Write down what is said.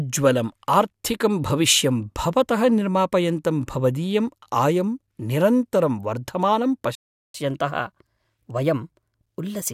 उज्ज्वलं आर्थिकं भविष्यं भवतः निर्मापयन्तं भवदीयम् आयं निरन्तरं वर्धमानं पश्यन्तः, वयं उल्लसिताः।